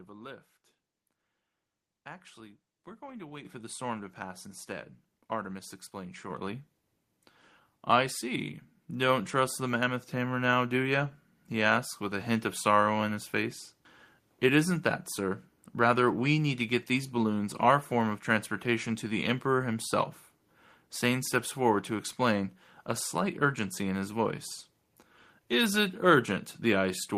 of a lift. Actually, we're going to wait for the storm to pass instead, Artemis explained shortly. I see. Don't trust the mammoth tamer now, do you? he asks with a hint of sorrow in his face. It isn't that, sir. Rather, we need to get these balloons our form of transportation to the Emperor himself. Sane steps forward to explain, a slight urgency in his voice. Is it urgent? the ice